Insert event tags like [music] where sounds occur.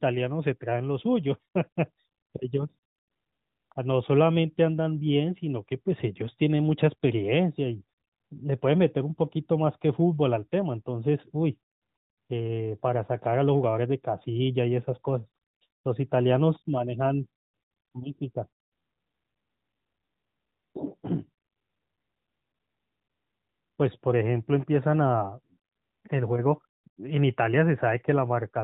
italianos se traen lo suyo. [laughs] Ellos ah, no solamente andan bien, sino que pues ellos tienen mucha experiencia y le pueden meter un poquito más que fútbol al tema. Entonces, uy, eh, para sacar a los jugadores de casilla y esas cosas. Los italianos manejan... mística. Pues, por ejemplo, empiezan a el juego. En Italia se sabe que la marcación